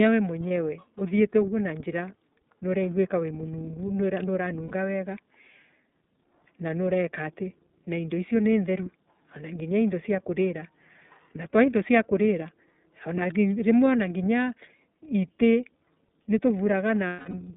we nowenyewe uthiite uguo na njira nuregwika wi munungu nuranunga wega na nurekatii. na indo icio ni ntheru. Ana nginya indo cia kurira. Na twa indo cia turira. ana grr Rimwe ana nginya itii nituvuraga na